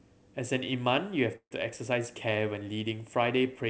as an imam you have to exercise care when leading Friday